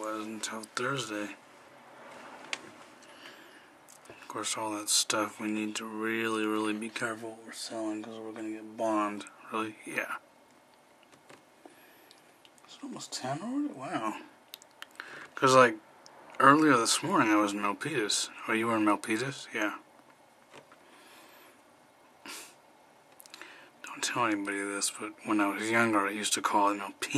was until Thursday. Of course, all that stuff we need to really, really be careful what we're selling because we're going to get bombed. Really? Yeah. It's almost 10 already? Wow. Because, like, earlier this morning I was in Milpitas. Oh, you were in Milpitas? Yeah. tell anybody this, but when I was younger, I used to call it